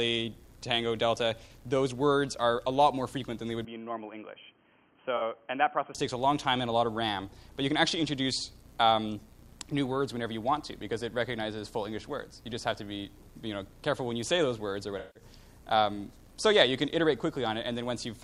Charlie tango, delta, those words are a lot more frequent than they would be in normal English. So, and that process takes a long time and a lot of RAM, but you can actually introduce um, new words whenever you want to because it recognizes full English words. You just have to be you know, careful when you say those words or Um, so yeah, you can iterate quickly on it, and then once you've